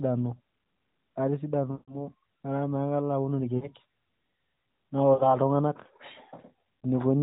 lesidano atisidana etaa naa kaloaun irkiek nautaa iltung'anak enikoni